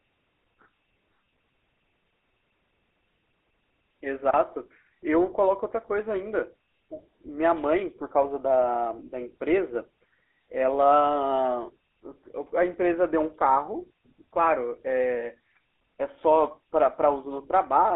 exato. Eu coloco outra coisa ainda. Minha mãe, por causa da, da empresa, ela a empresa deu um carro, claro, é, é só para uso no trabalho